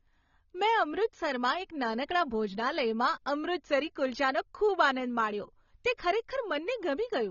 મેં અમૃતસરમાં એક નાનકડા ભોજનાલયમાં અમૃતસરી કુલ્ચાનો ખૂબ આનંદ માણ્યો. તે ખરેખર મનને ગમી ગયું.